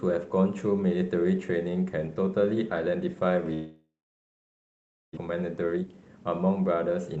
who have gone through military training can totally identify with camaraderie among brothers in